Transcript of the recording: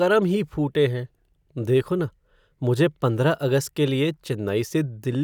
करम ही फूटे हैं, देखो न, मुझे पंद्रह अगस्त के लिए चेन्नई से दिल्ली